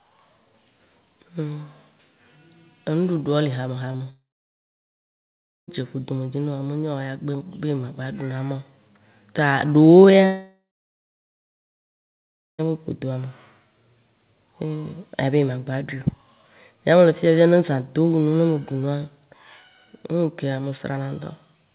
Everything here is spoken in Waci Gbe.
Enuɖuɖua wo li hame hame dze ƒodo me dzi na wò oa, agbena be yem gba dza ɖu na ma, ta ɖewo ya mìabe ƒodoame, ye abe ma gbaɖui Nyea mele fiya fia, ne zã do wu ne me ɖu nu ne ŋukea me srana dɔ.